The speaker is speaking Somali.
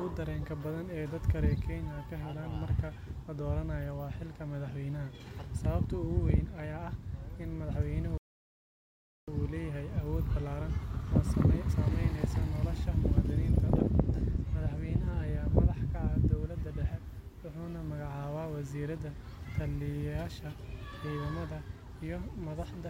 dareenka badan ee dadka reer Kenya ka helaan marka la dooranayo waa xilka madaxweynaha. Sababta ugu weyn ayaa ah in madaxweynaha uu leeyahay awood ballaaran oo saameynaysa nolosha muwaadiniinta dhan. Madaxweynaha ayaa madax ka ah dowladda dhexe, wuxuuna magacaabaa wasiirrada, taliyeyaasha ciidamada, iyo madaxda